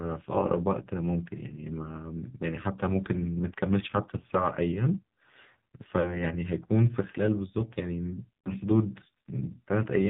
أقرب وقت ممكن يعني ما يعني حتى ممكن متكملش حتى الساعة أيام فيعني هيكون في خلال بالظبط يعني حدود تلات أيام